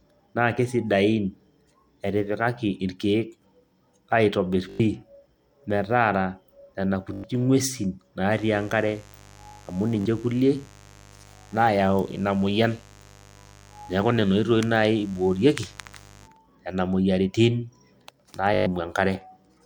naa kesidain etipikaki irkeek aitobirr pii metaara nena kutitik nguesin naatii enkare amu ninche kulie naayau ina moyian neeku nena oitoi naai iboorieki nena moyiaritin naimu enkare.